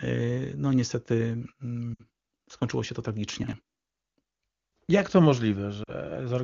No niestety mm, skończyło się to tragicznie. Jak to możliwe, że